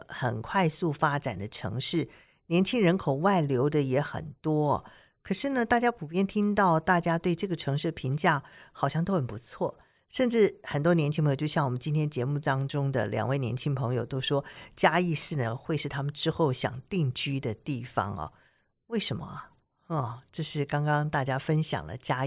很快速发展的城市，年轻人口外流的也很多。可是呢，大家普遍听到大家对这个城市的评价好像都很不错。甚至很多年轻朋友，就像我们今天节目当中的两位年轻朋友，都说嘉义市呢会是他们之后想定居的地方哦。为什么啊？哦，这是刚刚大家分享了嘉